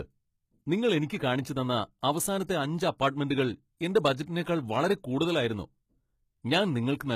നിങ്ങൾ എനിക്ക് കാണിച്ചുതന്ന അവസാനത്തെ അഞ്ച് അപ്പാട്ട്മെന്റുകൾ എന്റെ ബജറ്റിനേക്കാൾ വളരെ കൂടുതലായിരുന്നു. ഞാൻ നിങ്ങൾക്ക്